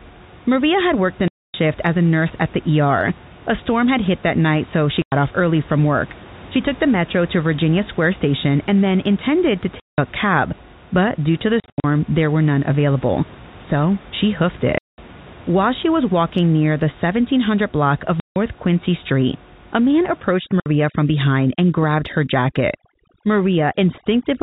Maria had worked the shift as a nurse at the ER. A storm had hit that night, so she got off early from work. She took the metro to Virginia Square Station and then intended to take a cab, but due to the storm, there were none available. So she hoofed it. While she was walking near the 1700 block of North Quincy Street, a man approached Maria from behind and grabbed her jacket. Maria instinctively